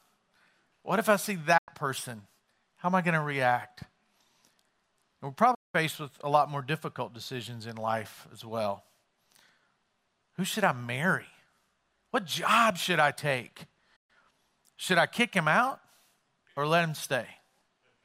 What if I see that person? How am I going to react? we're probably faced with a lot more difficult decisions in life as well. Who should I marry? What job should I take? Should I kick him out or let him stay?